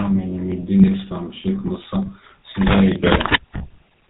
n’umumenyi mu idini ya Islam Sheik Mussa Sindayigaya.